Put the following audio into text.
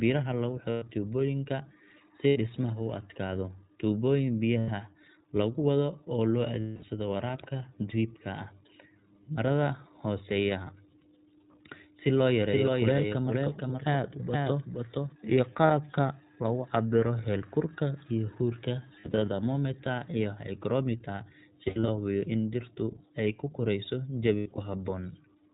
biraha lagu xiro tuubooyinka si dhismaha u adkaado, tuubooyin biyaha lagu wado oo loo adeegsado waraabka drip ka ah, marada hoosaysa si loo yareeyo kulaylka marka uu aad u bato, iyo qalabka lagu cabbiro heerkulka iyo huurka sida thermometer iyo hygrometer si loo hubiyo in dhirtu ay ku korayso jawi ku habboon.